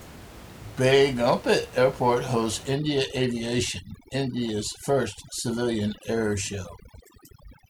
Begumpet Airport hosts 'India Aviation', India's first civilian air show.